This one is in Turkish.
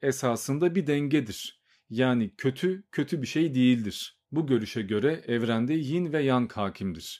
esasında bir dengedir. Yani kötü, kötü bir şey değildir. Bu görüşe göre evrende yin ve yang hakimdir.